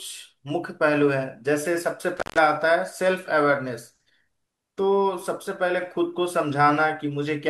मुख्य पहलू हैं जैसे सबसे आता है सेल्फ अवेयरनेस तो सबसे पहले खुद को समझाना कि मुझे क्या